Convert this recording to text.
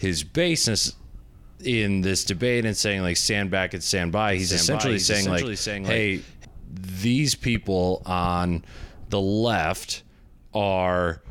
his base in this debate and saying like stand back and stand by he's essentially saying like hey these people on the left are